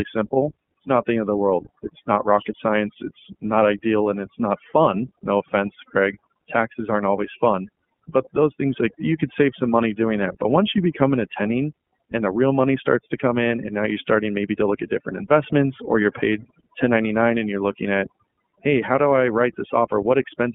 simple, it's not the end of the world. It's not rocket science, it's not ideal and it's not fun. No offense, Craig. Taxes aren't always fun, but those things like you could save some money doing that. But once you become an attending and the real money starts to come in and now you're starting maybe to look at different investments or you're paid 1099 and you're looking at, hey, how do I write this off or what expenses